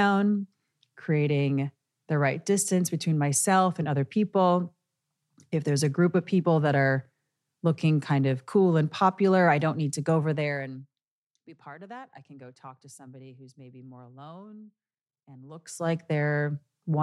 around, creating the right distance between myself and other people. If there's a group of people that are looking kind of cool and popular, I don't need to go over there and be part of that. I can go talk to somebody who's maybe more alone and looks like they're